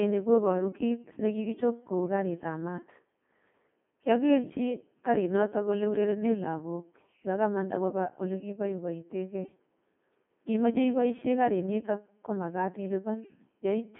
koporu kit nekikichop kou karitab mat kyokerchi karinotok ole urerene lakok yakamanda kopaa olekiboiboiteke ngimoche iboishen karinitok komakat ilipan yeityo